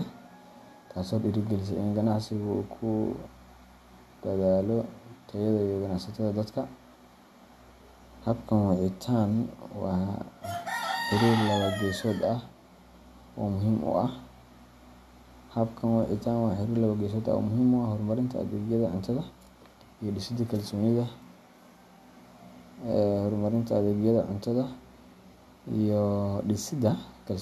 taasoo dhiirrigelisa in ganacsiga uu ku dadaalo tayada iyo qanacsanaanta dadka. Habkan wicitaan waa xiriir laba-geesood ah oo muhiim u ah horumarinta adeegyada cuntada iyo dhisida